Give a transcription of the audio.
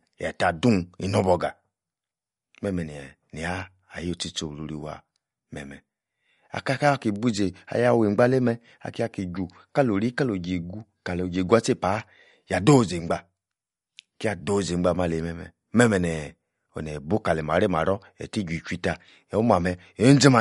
eta dun inorborga, meh-meh nee-nia ah-wui-tchu-tchi orori wah imeh-meh-meh akaka-ki buzi alia weigba aleimeh, akia ki-chwu kalo-ori-kalo'h ojei-gu kalo'h zei-gba ameh-ali meh-meh meh-meh neeeh, onie-bu kali-mari-m-arror eti chwui-chwui tah omua-meh enzi